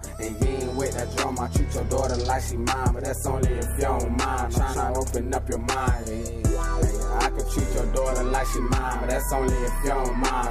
and you ain't with that drama. I treat your daughter like she mine, but that's only if you don't mind. Tryna to open up your mind. Yeah treat your daughter like she mine, but that's only if you don't mind.